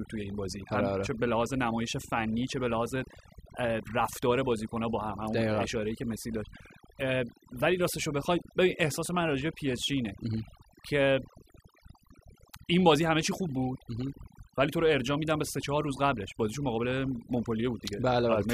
بود توی این بازی آره، هم آره. چه به لحاظ نمایش فنی چه به لحاظ رفتار بازیکن با هم همون اشاره که مسی داشت ولی راستش رو بخوای ببین احساس من راجع به پی اس اینه که این بازی همه چی خوب بود ولی تو رو ارجاع میدم به سه چهار روز قبلش بازیشون مقابل مونپلیه بود دیگه بله,